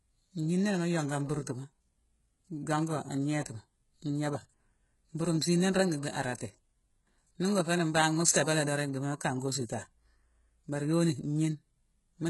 ngnina la mu yongu a burtuma, yongu a gnétima, gnoba, mburu nsina ringi di arété. Ni ngo féni mbangh mu sébé la dorong, i dimo kan ghospitale. Bar yoni, ngnine